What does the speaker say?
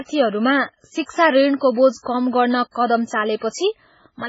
विद्यार्थीहरूमा शिक्षा ऋणको बोझ कम गर्न कदम चालेपछि